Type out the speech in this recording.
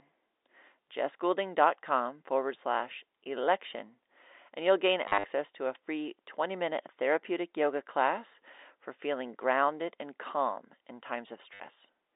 jessgoulding.com forward slash election. And you'll gain access to a free 20 minute therapeutic yoga class for feeling grounded and calm in times of stress.